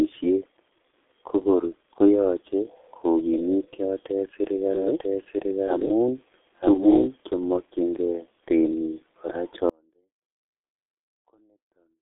temishet kokor koyoche kokimit yotet sirkali amun tuguk chemokyingee temik koraa